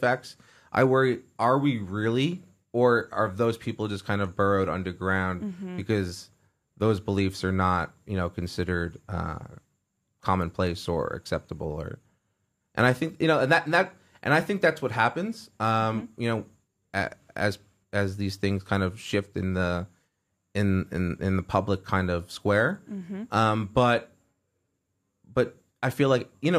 facts, I worry: are we really, or are those people just kind of burrowed underground mm-hmm. because those beliefs are not you know considered uh, commonplace or acceptable or and i think you know and that and that and i think that's what happens um mm-hmm. you know as as these things kind of shift in the in in in the public kind of square mm-hmm. um but but i feel like in a